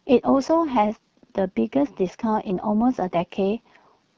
IT also has the biggest discounts in almost A decade